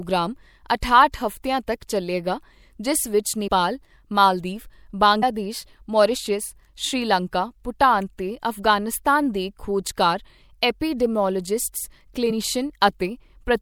programme ਅਠਾਹਟ ਹਫ਼ਤਿਆਂ ਤੱਕ ਚੱਲੇਗਾ, ਜਿਸ ਵਿੱਚ ਨੇਪਾਲ, ਮਾਲਦੀਵ, ਬੰਗਲਾਦੇਸ਼, ਮਾਰੀਸ਼ਸ, ਸ੍ਰੀਲੰਕਾ, ਭੂਟਾਨ ਤੇ ਅਫ਼ਗ਼ਾਨਿਸਤਾਨ ਦੇ ਖੋਜਕਾਰ, ਐਪੀਡੈਮੀਓਲੌਜਿਸਟਸ, ਕਲੀਨਿਸ਼ੀਅਨ ਅਤੇ